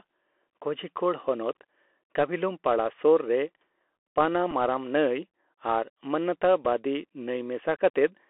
ᱠᱳᱡᱷᱤᱠᱳᱲ ᱦᱚᱱᱚᱛ ᱠᱟᱵᱷᱤᱞᱩᱢᱯᱟᱲᱟ ᱥᱳᱨ ᱨᱮ ᱯᱟᱱᱟᱢᱟᱨᱟᱢ ᱱᱟᱹᱭ ᱟᱨ ᱢᱟᱱᱚᱱᱛᱟᱵᱟᱫᱤ ᱱᱟᱹᱭ ᱢᱮᱥᱟ ᱠᱟᱛᱮᱫ